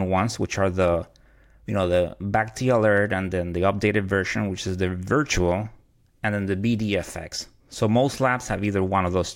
ones, which are the you know the BacT/ALERT and then the updated version, which is the VIRTUO, and then the BDFX. So most labs have either one of those